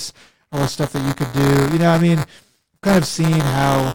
all the stuff that you could do. You know, I mean kind of seeing how